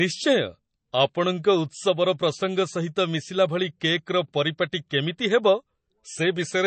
ନିଶ୍ଚୟ! ଆପଣଙ୍କ ଉତ୍ସବର ପ୍ରସଙ୍ଗ ସହିତ ମିଶିଲା ଭଳି କେକ୍‌ର ପରିପାଟୀ କେମିତି ହେବ, ସେ ବିଷୟରେ